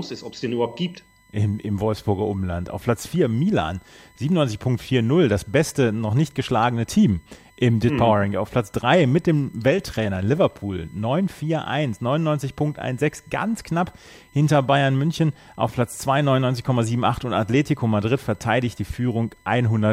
ist, ob es den überhaupt gibt im, im Wolfsburger Umland. Auf Platz 4 Milan, 97.40, das beste noch nicht geschlagene Team im Ditpowering. Mhm. Auf Platz 3 mit dem Welttrainer Liverpool, 941, 99.16, ganz knapp hinter Bayern München. Auf Platz 2 99,78 und Atletico Madrid verteidigt die Führung